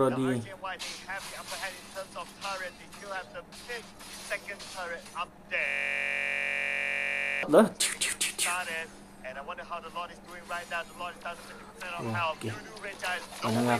Brody Oke dah Oke okay. Mana nggak